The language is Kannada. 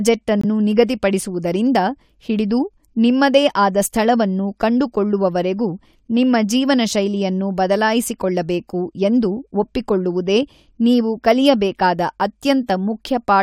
ಬಜೆಟ್ಅನ್ನು ನಿಗದಿಪಡಿಸುವುದರಿಂದ ಹಿಡಿದು ನಿಮ್ಮದೇ ಆದ ಸ್ಥಳವನ್ನು ಕಂಡುಕೊಳ್ಳುವವರೆಗೂ, ನಿಮ್ಮ ಜೀವನಶೈಲಿಯನ್ನು ಬದಲಾಯಿಸಿಕೊಳ್ಳಬೇಕು ಎಂದು ಒಪ್ಪಿಕೊಳ್ಳುವುದೇ ನೀವು ಕಲಿಯಬೇಕಾದ ಅತ್ಯಂತ ಮುಖ್ಯ